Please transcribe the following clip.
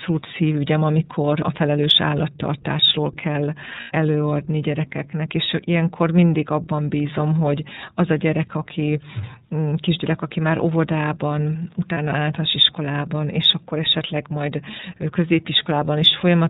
abszolút szívügyem, amikor a felelős állattartásról kell előadni gyerekeknek, és ilyenkor mindig abban bízom, hogy az a gyerek, aki Mm, kisgyerek, aki már óvodában, utána általános iskolában, és akkor esetleg majd középiskolában is